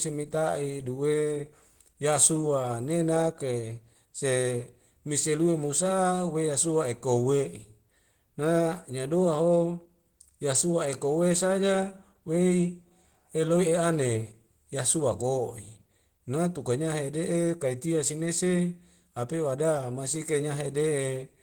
mita'i duwe yasua nenak ke se miselua musa we asua eko we'i na nyadoa ho yasua eko we saja wei eloi e'ane yasua ko'i na tuka nya hede'e kaitia senese apewada masike kanyahe hede'e